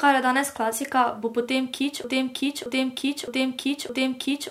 kar je danes klasika, bo potem kič